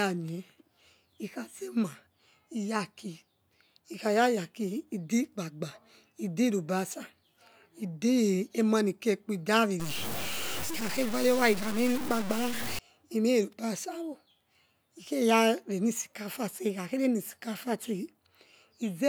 ikhaze ma iyaki ikayayaki idekpaba idiru basa idi emani kekpo idaviri ikha kevariova ikhaya reniakafase ikha